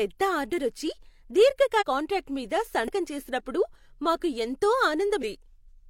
పెద్ద ఆర్డర్ వచ్చి, దీర్ఘకాలిక కాంట్రాక్టు మీద సంతకం చేసినప్పుడు మాకు ఎంతో ఆనందమేసింది.